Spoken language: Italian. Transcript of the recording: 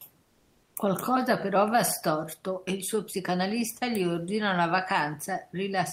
Qualcosa però va storto e il suo psicanalista gli ordina una vacanza